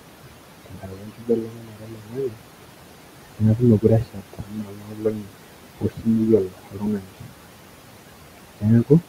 tengaraki enkibelekenyata eloing'ang'e naaku mekore eshata te nena olong'i oshi niyolo oltungani. Neaku